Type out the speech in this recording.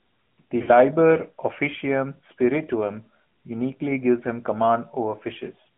The "Liber Officium Spirituum" uniquely gives him command over fishes.